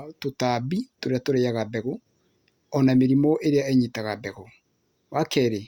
tũtambi tũrĩa tũrĩaga mbegũ, ona mĩrimũ ĩrĩa ĩnyitaga mbegũ. Wa kerĩ,